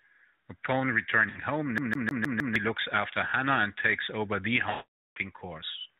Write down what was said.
Upon returning home, looks after Hannah and takes over the housekeeping chores.